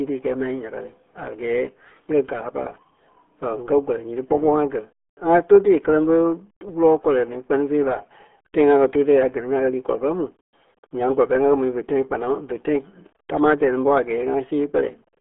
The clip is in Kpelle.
kwii-tii kɛi ma nya ka ti. A gɛɛ ŋ́gɛ gára pára ŋ́gɛ gɔ̀lɛ nyiti kpɔ́ kpɔɔi ŋa gɛ̀. ŋa tóu tee kɛlɛ fe wúlɔ kɔlɔ ní kpɛni fêi la tãi ŋa kɛ́ tóu tee la gɛ ni ŋa kɛ́ lii kɔlɔ pɛrɛ mu. Nyaŋ kɔlɔ pɛrɛ ŋa kɛ mu ve tãi kpanaŋɔɔ ve tãi tamaa tɛɛ ní ḿbɔ a gɛɛ ŋa see kpɛlɛɛ.